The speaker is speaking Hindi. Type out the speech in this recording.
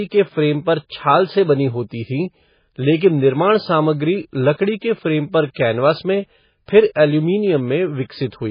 के फ़्रेम पर छाल से बनी होती थीं, लेकिन निर्माण सामग्री लकड़ी के फ़्रेम पर कैनवास में, फिर एल्यूमीनियम में विकसित हुई।